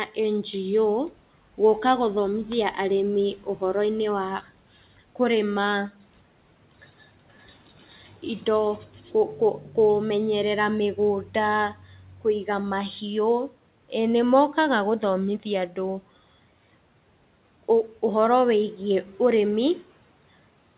NGO, gũka gũthomithia arĩmi ũhoro-inĩ wa kũrĩma indo, kũmenyerera mĩgũnda, kũiga mahiũ. ĩĩ nĩ mokaga gũthomithia andũ ũhoro wĩigiĩ ũrĩmi.